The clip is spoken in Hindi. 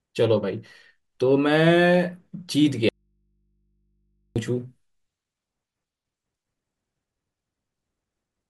चलो भाई तो मैं जीत गया पूछूं